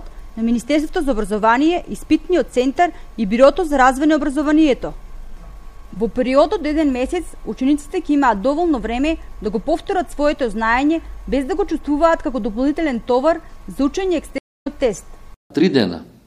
на Министерството за образование, Испитниот центар и Бирото за развој на образованието. Во периодот до еден месец, учениците ќе имаат доволно време да го повторат своето знаење без да го чувствуваат како дополнителен товар за учење екстерниот тест. Три дена